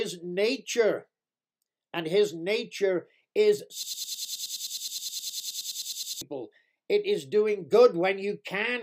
his nature. And his nature is people, it is doing good when you can.